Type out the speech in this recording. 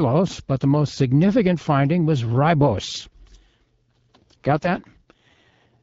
xylose, but the most significant finding was ribose. Got that?